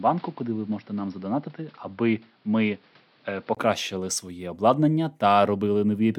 Монобанку, куди ви можете нам задонатити, аби ми. Е, покращили своє обладнання та робили нові